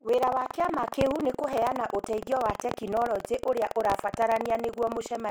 Wĩra wa kĩama kĩu nĩ kũheana ũteithio wa tekinolonjĩ ũrĩa ũrabatarania nĩguo mũcemanio